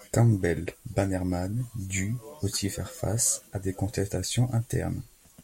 Campbell-Bannerman dut aussi faire face à des contestations internes.